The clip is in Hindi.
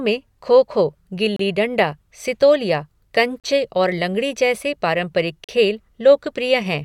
में खो खो, गिल्ली डंडा, सितोलिया, कंचे और लंगड़ी जैसे पारंपरिक खेल लोकप्रिय हैं।